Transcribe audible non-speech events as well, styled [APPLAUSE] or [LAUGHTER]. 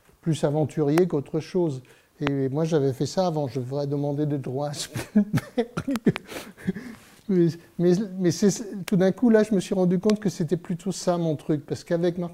plus aventurier qu'autre chose. Et, moi, j'avais fait ça avant. Je devrais demander des droits à Spielberg. [LAUGHS] mais, tout d'un coup, là, je me suis rendu compte que c'était plutôt ça mon truc. Parce qu'avec Marc